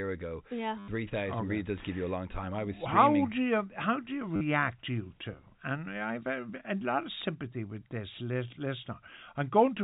ago. Yeah, 3,000 really does give you a long time. I was streaming. How do you how do you react, you two? and I have a, a, lot of sympathy with this listener. I'm going to